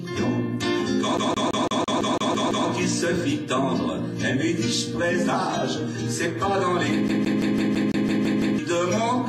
il se fit tendre un je présage, c'est pas dans les de mon